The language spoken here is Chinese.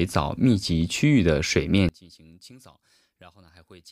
藻密集区域的水面进行清扫，然后呢还会加